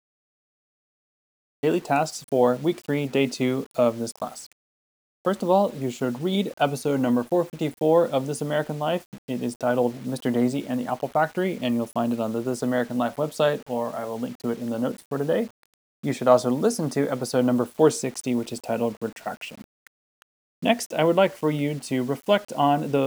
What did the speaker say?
daily tasks for week three, day two of this class. First of all, you should read episode number 454 of This American Life. It is titled Mr. Daisey and the Apple Factory, and you'll find it on the This American Life website, or I will link to it in the notes for today. You should also listen to episode number 460, which is titled Retraction. Next, I would like for you to reflect on